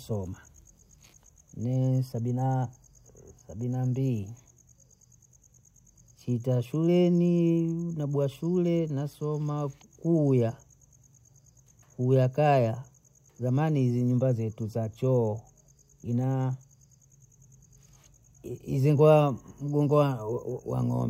nasoma, ne sabina sabina mbili, sita shuleni na bwaa shule nasoma kuuya, kuuya kaya, zamani hizi nyumba zetu za choo, ina hizi mbao mgongo wa ng'ombe